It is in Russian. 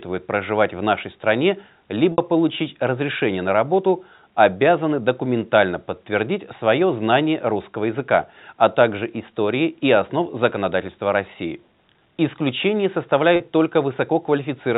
проживать в нашей стране, либо получить разрешение на работу, обязаны документально подтвердить свое знание русского языка, а также истории и основ законодательства России. Исключение составляют только высококвалифицированные